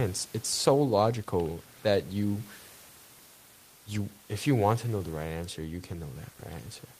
it's so logical that you, you, if you want to know the right answer, you can know that right answer,